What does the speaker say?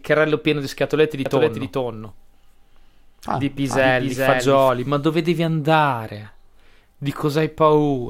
carrello pieno di scatolette di tonno. Ah. Di piselli, fagioli, ma dove devi andare? Di cosa hai paura?